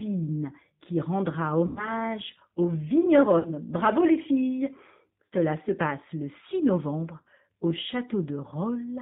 divine qui rendra hommage aux vigneronnes. Bravo les filles! Cela se passe le 6 novembre au château de Rolles